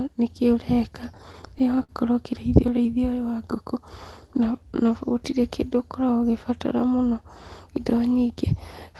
nĩkĩĩ ũreka. Rĩrĩa wakorwo ũkĩrĩithia ũrĩithia ũyũ wa ngũkũ, na gũtirĩ kĩndũ ũkoragwo ũgĩbatara mũno indo nyingĩ,